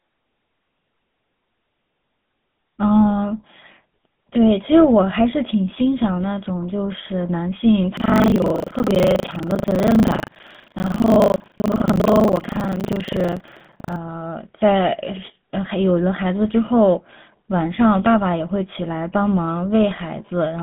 嗯，对，其实我还是挺欣赏那种，就是男性他有特别强的责任感，然后有很多我看就是，呃，在呃还有了孩子之后，晚上爸爸也会起来帮忙喂孩子，然